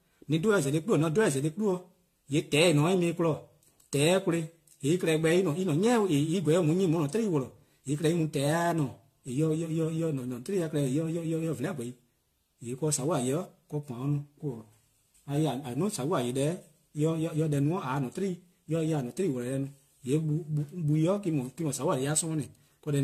on dhe 'o :dha :gbehne :ne-a dih :yee' :tehehn:- mu eh :kpon, :yee' :mor :tehehn: kpon-eh :yee' en klehkpeh en-: 'ni en :korn en 'ye-a :on 'yi :on 'ye :an-a' 'tiei' worlor: :yee' en klehkpeh en mu :tehehn: 'suhsuh :ne :yee' en :se-' :an 'tiei'-a klehkpeh en :se :vlehehn' :gweh 'i. :yee' sobo'-deh, :koan eh no-a or-: 'i, a 'nyi :a 'duo' sobo'-deh deh-' eh 'ye deh no-' eh 'ya :a-a' 'tiei: worlor: deh no, buo'+ me-: no sobo'-deh-a 'sororn' neh, deh